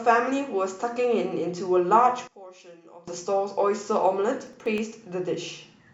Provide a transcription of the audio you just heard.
family who was tucking in into a large portion of the stall's oyster omelette praised the dish